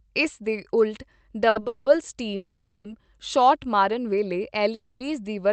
ਇਸ ਦੇ ਉਲਟ, ਡਬਲਜ਼ ਟੀਮ ਸ਼ਾਟ ਮਾਰਨ ਵੇਲੇ ਐਲੀਜ਼ ਦੀ